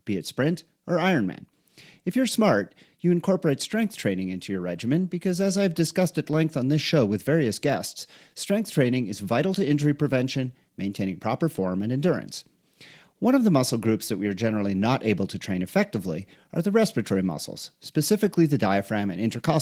be it sprint or Ironman. If you're smart, you incorporate strength training into your regimen because, as I've discussed at length on this show with various guests, strength training is vital to injury prevention, maintaining proper form, and endurance. One of the muscle groups that we are generally not able to train effectively are the respiratory muscles, specifically the diaphragm and intercostal